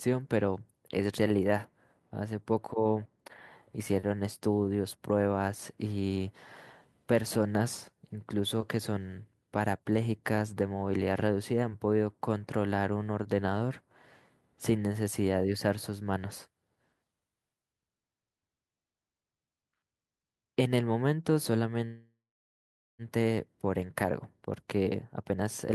ficción, pero es realidad. Hace poco hicieron estudios, pruebas y personas, incluso que son parapléjicas de movilidad reducida, han podido controlar un ordenador sin necesidad de usar sus manos. En el momento solamente por encargo, porque apenas el